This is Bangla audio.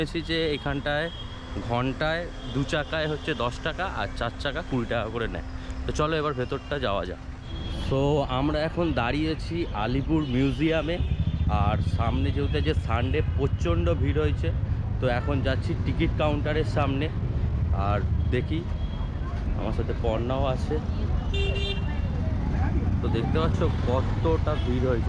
শুনেছি যে এখানটায় ঘন্টায় দু চাকায় হচ্ছে দশ টাকা আর চার চাকা কুড়ি টাকা করে নেয় তো চলো এবার ভেতরটা যাওয়া যাক তো আমরা এখন দাঁড়িয়েছি আলিপুর মিউজিয়ামে আর সামনে যেহেতু যে সানডে প্রচণ্ড ভিড় হয়েছে তো এখন যাচ্ছি টিকিট কাউন্টারের সামনে আর দেখি আমার সাথে পর্ণাও আছে তো দেখতে পাচ্ছ কতটা ভিড় হয়েছে